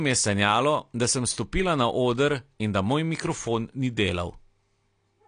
mi je sanjalo, da sem stopila na oder in da moj mikrofon ni delal.